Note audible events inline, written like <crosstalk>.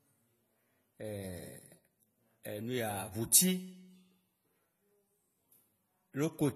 <hesitation> nuya ʋuti, locoti,